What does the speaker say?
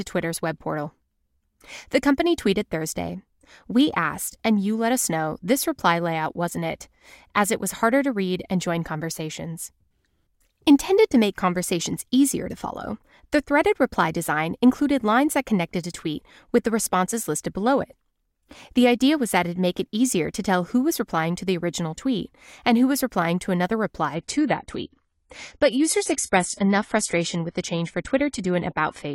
Twitter's web portal. The company tweeted Thursday We asked, and you let us know this reply layout wasn't it, as it was harder to read and join conversations. Intended to make conversations easier to follow, the threaded reply design included lines that connected a tweet with the responses listed below it the idea was that it'd make it easier to tell who was replying to the original tweet and who was replying to another reply to that tweet. But users expressed enough frustration with the change for Twitter to do an about